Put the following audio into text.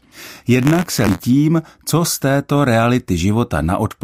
jednak se i tím, co z této reality života na